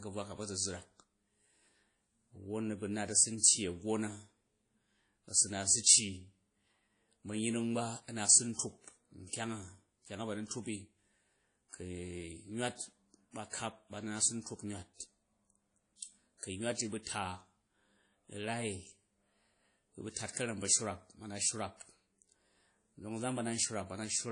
ka̱buwa ka ba̱zu̱zrak, won a̱bu nat a̱ su ntyi a̱ggho na a̱ su nat a̱ sa cii, ba̱nyring ba a̱su nat a̱ su ntup kyang a ba nu ntup i, ku rywat ba kap ba na a̱ sun tup nywat, ku̱ nywat ji ba̱ ta u̱ rai u̱ ba̱ tat ka̱ram ba̱shrap ba na shrap shrap don a̱nzan ba na nshrwap a̱